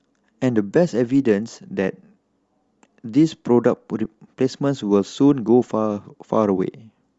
and the best evidence that this product placements will soon go far far away